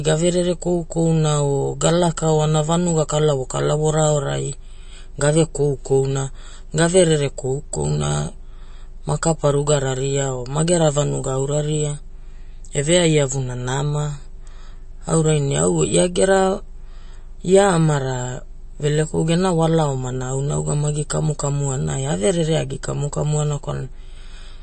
ga verere koukouna o ga laka oana vanuga kalavo kalavora aorai ga ve koukouna. Ga verere koukouna ma kaparugara ria o magera vanuga aura ria e veai avuna nama. Aurai ne au ia gera, ia amara Velekou gena wala omana auna a ugamagi kamukamuana ea verere agi kamu kamuana kwalana